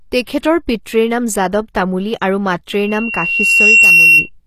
তেখেতৰ পিতৃৰ নাম যাদৱ তামূলী আৰু মাতৃৰ নাম কাশীশ্বৰী তামূলী়।